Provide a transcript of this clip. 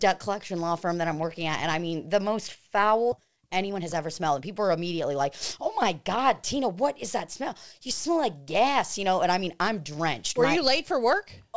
debt collection law firm that I'm working at, and I mean, the most foul anyone has ever smelled. And people are immediately like, oh my God, Tina, what is that smell? You smell like gas, you know? And I mean, I'm drenched. Were my, you late for work?